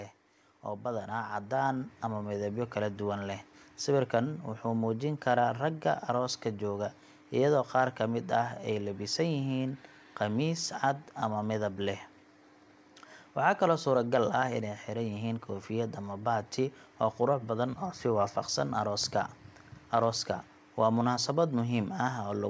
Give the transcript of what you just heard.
leh, oo badanaa caddaan ama midabyo kaladuwan leh. Sawirkan wuxuu muujin karaa ragga arooska jooga, iyadoo qaar ka mid ah ay labisan yihiin qamiis cad ama midab leh, waxaa kaloo suuragal ah inay xiran yihiin koofiyad ama baati, oo qurux badan oo is waafaqsan arooska. Arooska waa munaasabad muhiim ah oo lagu